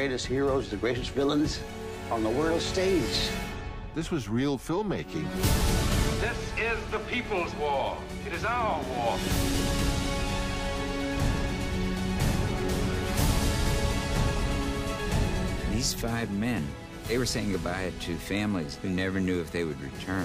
greatest heroes, the greatest villains on the world stage. This was real filmmaking. This is the people's war. It is our war. These five men, they were saying goodbye to families who never knew if they would return.